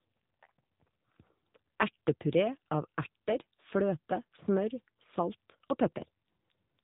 Ertepuré av erter, fløte, smør, salt og pepper.